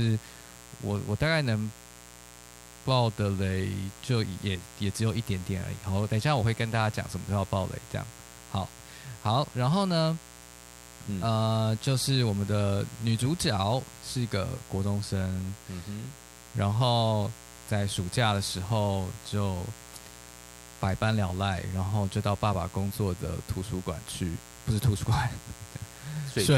是我我大概能爆的雷就也也只有一点点而已。好，等一下我会跟大家讲什么叫爆雷，这样。好，好，然后呢，呃，就是我们的女主角是个国中生，嗯哼，然后在暑假的时候就百般聊赖，然后就到爸爸工作的图书馆去。不是图书馆，水